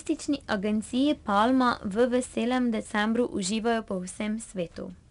Turistični agenciji Palma v veselem decembru uživajo po vsem svetu.